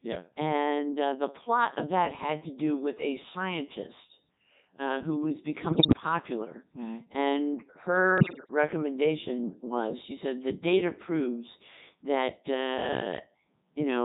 Yeah. And uh, the plot of that had to do with a scientist uh, who was becoming popular. Mm-hmm. And her recommendation was she said, the data proves that, uh, you know,